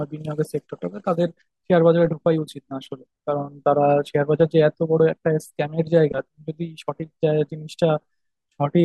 বিনিয়োগের সেক্টরটাতে তাদের শেয়ার বাজারে ঢোকাই উচিত না আসলে কারণ তারা শেয়ার বাজার যে এত বড় একটা স্ক্যামের জায়গা তুমি যদি সঠিক জায়- জিনিসটা সঠিক